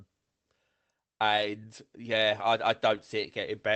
and yeah, I, I don't see it getting